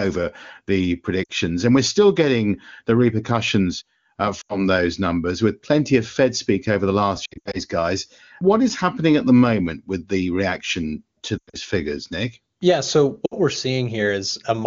over the predictions. And we're still getting the repercussions uh, from those numbers with plenty of Fed speak over the last few days, guys. What is happening at the moment with the reaction to those figures, Nick? Yeah, so what we're seeing here is a